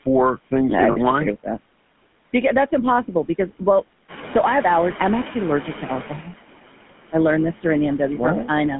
four things no, in I a wine. wine. With that, because that's impossible. Because well, so I have aller. I'm actually allergic to alcohol. I learned this during the MW program. Oh. I know,